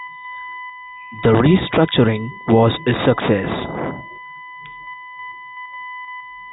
The restructuring was a success.